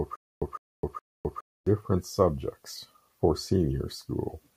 different subjects for Senior School.